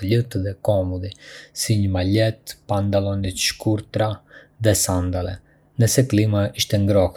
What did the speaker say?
të lehtë dhe comodi, si një malet, pantallona të shkurtra dhe sandale, nëse klima është e ngrohtë.